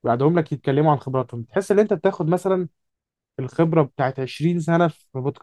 ويقعدهم لك يتكلموا عن خبراتهم تحس ان انت بتاخد مثلا الخبره بتاعت 20 سنه في بودكاست